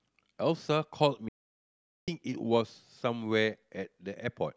Alyssa called me think it was somewhere at the airport